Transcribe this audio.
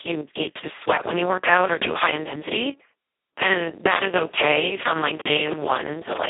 you need to sweat when you work out or do high intensity. And that is okay from like day one to